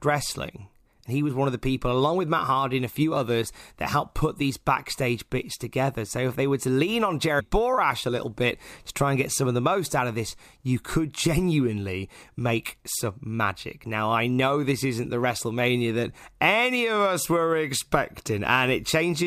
Wrestling. And he was one of the people, along with Matt Hardy and a few others, that helped put these backstage bits together. So if they were to lean on Jeremy Borash a little bit to try and get some of the most out of this, you could genuinely make some magic. Now, I know this isn't the WrestleMania that any of us were expecting, and it changes